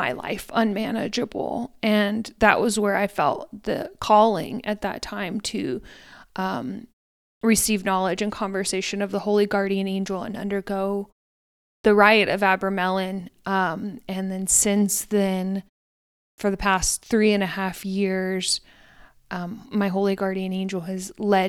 my life unmanageable. And that was where I felt the calling at that time to um, receive knowledge and conversation of the Holy Guardian Angel and undergo the rite of Abramelin, Um, and then since then, for the past three and a half years, um, my holy guardian angel has led